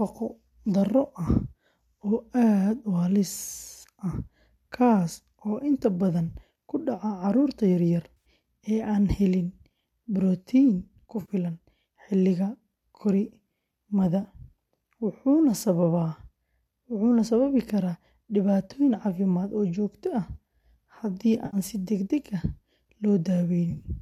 nafaqo-darro ah oo aad u halis ah, kaas oo inta badan ku dhaca carruurta yar yar ee aan helin borotiin ku filan xilliga korriimada, wuxuuna sababi karaa dhibaatooyin caafimaad oo joogto ah haddii si degdeg ah loo daweynin.